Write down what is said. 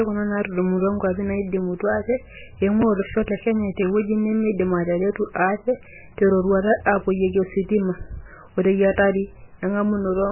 kuna naatudumutua nguapi naaidimutua aate eingua olosho le Kenya teweji nemeidim ateretu aate teroruata apoyieki ositima, oo neyiatari engamunoto oo